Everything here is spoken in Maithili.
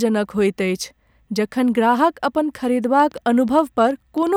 होइत अछि जखन ग्राहक अपन खरीदबा क अनुभव पर कोनो